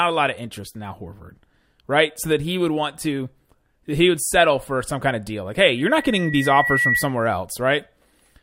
not a lot of interest in Al Horford, right? So that he would want to, he would settle for some kind of deal. Like, hey, you're not getting these offers from somewhere else, right?